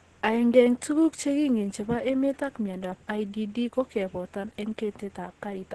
Aenge en tuguk chekingen chepo emet ak miondap IDD ko kepotan en ketetap karitap